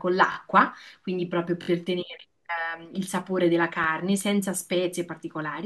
con l'acqua, quindi proprio per tenere ehm, il sapore della carne senza spezie particolari.